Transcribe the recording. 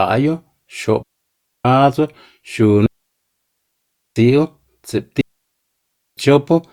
gaꞌyu, xopu, gadzu, xunu, tsiꞌwu, tsiꞌptibu, tsiꞌpchopu,